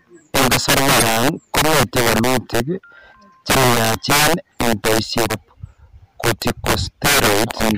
Eng' kasarwek chechang komite wolutik chemyachen eng' boisietab corticosteroids eng'